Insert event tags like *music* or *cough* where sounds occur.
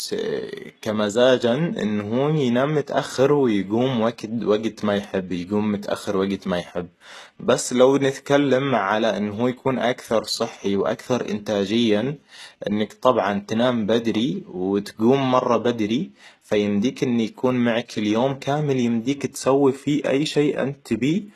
*hesitation* كمزاجاً إن هو ينام متأخر ويقوم وقت-وقت ما يحب يقوم متأخر وقت ما يحب. بس لو نتكلم على ان هو يكون أكثر صحي وأكثر انتاجياً. إنك طبعًا تنام بدري وتقوم مرة بدري فيمديك ان يكون معك في اليوم كامل يمديك تسوي فيه أي شيء انت تبيه